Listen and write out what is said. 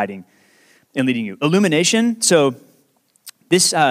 guiding and leading you. Illumination. So this uh,